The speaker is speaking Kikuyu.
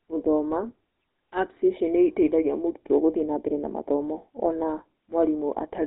gũthoma, apps icio nĩ ĩteithagia mũrutwo gũthiĩ na mbere na mathomo ona mwarimũ atarĩ